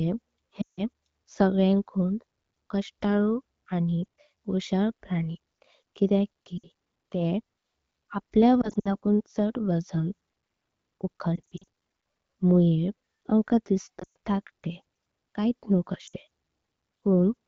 सगळ्यांकून कश्तालु प्राणी किदेक की ते। आपल्य वजनाकून चड वजन उखळपी। मुए अमका दिस्तात धक्ते कायत न्हू कशे बुत।